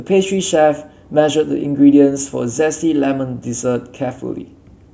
pastry chef measured the ingredients for a zesty lemon dessert carefully